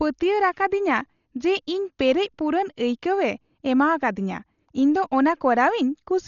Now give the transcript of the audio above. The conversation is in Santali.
ᱯᱟᱹᱛᱭᱟᱹᱨᱟᱠᱟᱫᱤᱧᱟ ᱡᱮ ᱤᱧ ᱯᱮᱨᱮᱡ ᱯᱩᱨᱩᱱ ᱟᱹᱭᱠᱟᱹᱣᱮ ᱮᱢᱟᱠᱟᱫᱤᱧᱟ ᱾ ᱤᱧ ᱫᱚ ᱚᱱᱟ ᱠᱚᱨᱟᱣᱤᱧ